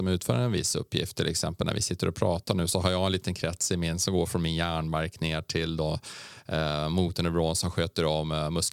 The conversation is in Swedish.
utför en viss uppgift. Till exempel när vi sitter och pratar nu så har jag en liten krets i min som går från min hjärnmark ner till då, eh, motorneuron som sköter om